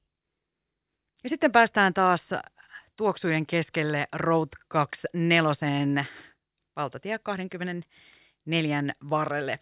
Ja sitten päästään taas tuoksujen keskelle Road 24 valtatie 24 varrelle.